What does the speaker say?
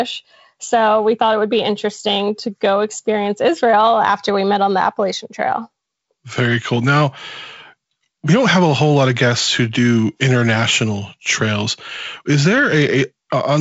So we thought it would be interesting to go experience Israel after we met on the Appalachian Trail. Very cool. Now, we don't have a whole lot of guests who do international trails. Is there a, a uh, on